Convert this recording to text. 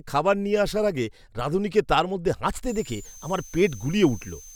খাবার নিয়ে আসার আগে রাঁধুনিকে তার মধ্যে হাঁচতে দেখে আমার পেট গুলিয়ে উঠল!